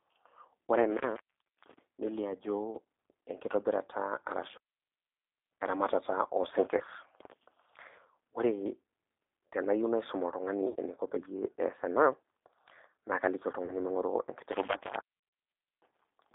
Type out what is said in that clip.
Oore ena, nelio aajo enkitobirata arashu eramatata osinkir. Oore teneyieu naisum oltung'ani eneiko peyie ias eena, naa kaliki oltung'ani meing'oru enkiti